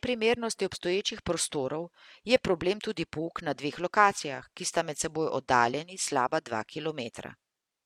neprimernosti obstoječih prostorov je problem tudi pouk na dveh lokacijah, ki sta med seboj oddaljeni slaba dva kilometra.